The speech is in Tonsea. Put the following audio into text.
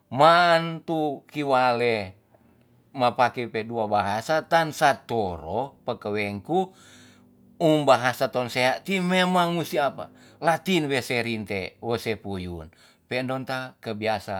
man tu ki wale ma pake pe dua bahasa tan sa toro pekewen ku um bahasa tonsea ti memang musti apa, latin we se rinte, we se puyun. pe ndon ta kebiasa